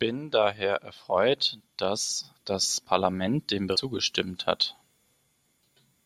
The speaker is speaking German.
bin daher erfreut, dass das Parlament dem Bericht zugestimmt hat.